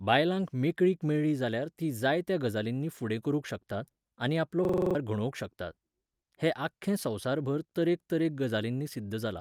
बायलांक मेकळीक मेळ्ळी जाल्यार तीं जाय त्या गजालींनी फुडें करूंक शकतात, आनी आपलो घडोवंक शकतात. हें आख्खें संवसारभर तरेक तरेक गजालिंनी सिद्ध जालां.